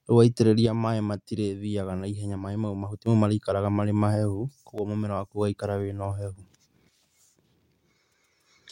rĩu waitĩrĩria maĩ matirĩthiaga naihenya. Mahuti mau marĩikaraga marĩ mahehu, koguo mũmera waku ũgaikara wĩ na ũhehu.